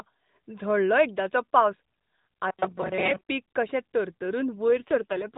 झडलो एकदांचो पावस. आतां बरें पीक कशें तरतरून वयर सरतलें